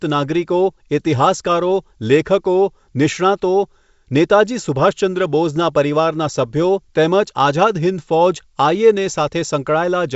નાગરિકો, ઇતિહાસકારો, લેખકો, નિષ્ણાતો, નેતાજી સુભાષચંદ્ર બોઝના પરિવારના સભ્યો, તેમજ આઝાદ હિન્દ ફૌજ આઈએનએ સાથે સંકળાયેલા